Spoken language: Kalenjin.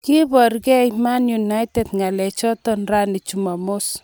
Keboroi Man United ng'alechoto rani Jumamos